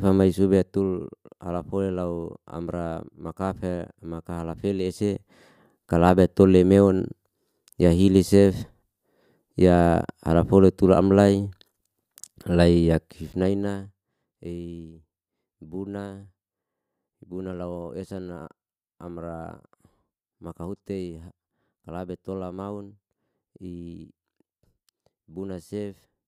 ifame sube tul alafole lau amra makafe maka halafeli ese kalabe tule meun yahili sef ya arafo tula am lai, lai ya kifnai na, buna buna lo esan amra makahutei kalabe tola maun buna sef